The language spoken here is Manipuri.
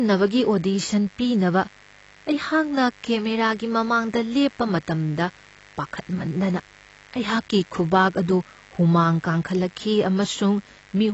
ꯀꯨꯝꯅꯕꯒꯤ ꯑꯣꯗꯤꯁꯟ ꯄꯤꯅꯕ ꯑꯩꯍꯥꯛꯅ ꯀꯦꯃꯦꯔꯥꯒꯤ ꯃꯃꯥꯡꯗ ꯂꯦꯞꯄ ꯃꯇꯝꯗ ꯄꯥꯈꯠꯃꯟꯗꯅ ꯑꯩꯍꯥꯛꯀꯤ ꯈꯨꯕꯥꯛ ꯑꯗꯨ ꯍꯨꯃꯥꯡ ꯀꯥꯡꯈꯠꯂꯛꯈꯤ ꯑꯃꯁꯨꯡ